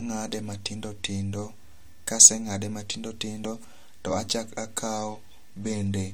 ang'ade matindo tindo. Kaseng'ade matindo tindo, to achak akaw bende